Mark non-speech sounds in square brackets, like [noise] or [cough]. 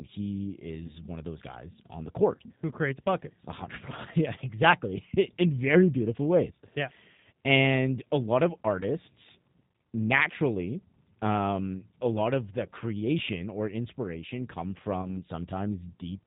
he is one of those guys on the court who creates buckets. [laughs] yeah, exactly, [laughs] in very beautiful ways. Yeah, and a lot of artists naturally um, a lot of the creation or inspiration come from sometimes deep